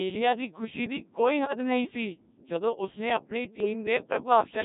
Amelia ਦੀ ਖੁਸ਼ੀ ਦੀ ਕੋਈ ਹੱਦ ਨਹੀਂ ਸੀ ਜਦੋਂ ਉਸਨੇ ਆਪਣੀ ਟੀਮ ਦੇ ਪ੍ਰਭਾਵਸ਼ਾਲੀ